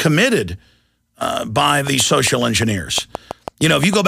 committed uh, by these social engineers. You know, if you go